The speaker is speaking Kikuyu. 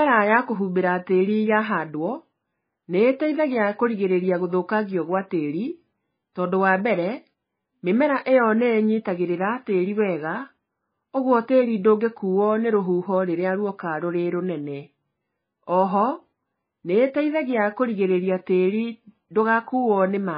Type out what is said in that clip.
ya kũhumbĩra tĩĩri yahandwo, nĩĩteithagia kũrigĩrĩria gũthũkangio gwa tĩĩri, tondũ wa mbere, mĩmera ĩyo nĩĩnyitaga tĩĩri wega ũgwo tĩĩri ndũngĩkuo nĩ rũhuho rĩrĩa rwoka rũrĩ rũnene. Oho nĩiteithagia kũrigĩrĩria tĩĩri ndũngĩkuo nĩ